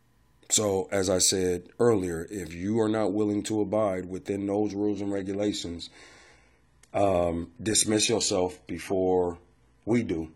So, as I said earlier, if you are not willing to abide within those rules and regulations, um, dismiss yourself before we do.